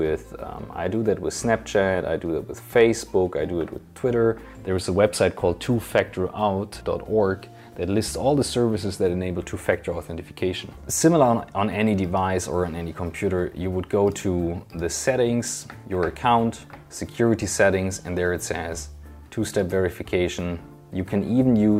with, um, I do that with Snapchat, I do that with Facebook, I do it with Twitter. There is a website called twofactorauth.org that lists all the services that enable two-factor authentication. Similar on, on, any device or on any computer, you would go to the settings, your account, security settings, and there it says two-step verification, you can even use